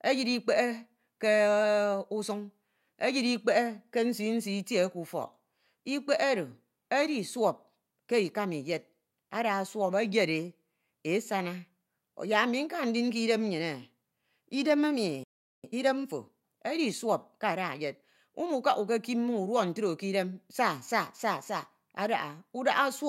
eyiri ikpehe ke usun, eyiri ikpehe ke nsii nsii ke ufọk, ikpehe oro edi suọp ke ikama iyed ada suọp eyed e esana fak ami nka ndin ke idem nmyineh, idem mfo edi suọp ke ada eyed. Umukaha ukeki mmoñ uda uduọk ntra ke idem sa sa sa adaha udaha